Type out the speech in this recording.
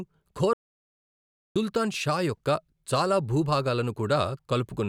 సుల్తాన్ Shah యొక్క చాలా భూభాగాలను కూడా కలుపుకున్నాడు.